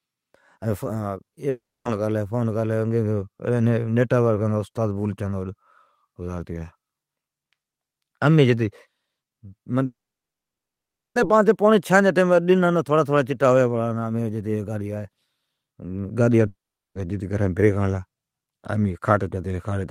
ازئین لگالی اگی اگی فون لگالی۔ ائین نیٹا پر لکھلی استاد بولچند اوڈ گذارتی گلا ۔امی جتی چھی پوڑی پانچان جا ٹائیم ھوی ۔ڈن تھوڑا تھوڑا چٹا ھوی پلا ۔امی جتی پجلی۔ گاڈھی اٹھو جتی گھرین بریک ھنڑ لا ۔امی کھاٹ اچاتی